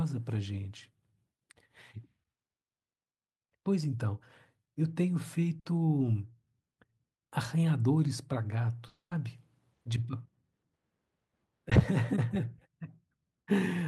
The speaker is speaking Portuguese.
para a gente. Pois então, eu tenho feito. arranhadores para gato, sabe? De pa-